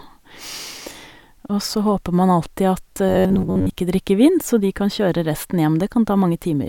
Og så håper man alltid at noen ikke drikker vin så de kan kjøre resten hjem, det kan ta mange timer.